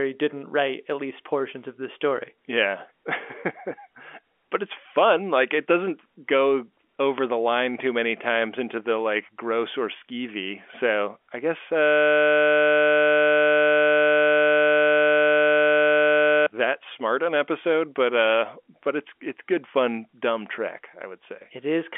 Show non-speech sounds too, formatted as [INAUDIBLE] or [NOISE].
didn't write at least portions of this story. Yeah. [LAUGHS] but it's fun. Like, it doesn't go over the line too many times into the like gross or skeevy. So I guess uh, that smart an episode, but uh but it's it's good fun dumb Trek, I would say. It is